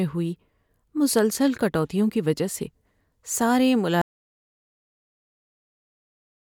ہوئی مسلسل کٹوتیوں کی وجہ سے سارے ملازمین